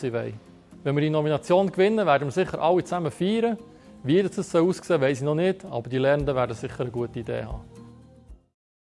sie wollen. Wenn wir die Nomination gewinnen, werden wir sicher alle zusammen feiern. Wie das aussehen soll, weiß ich noch nicht, aber die Lernenden werden sicher eine gute Idee haben.